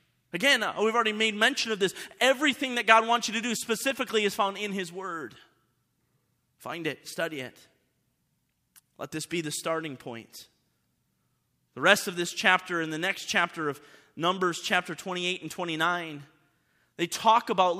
Again, uh, we've already made mention of this. Everything that God wants you to do specifically is found in His Word. Find it, study it. Let this be the starting point. The rest of this chapter and the next chapter of Numbers, chapter 28 and 29, they talk about,